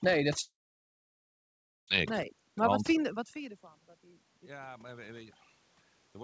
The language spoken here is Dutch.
Nee, dat Nee. Maar wat, vind, wat vind je ervan? Dat hij dit... Ja, maar weet je, er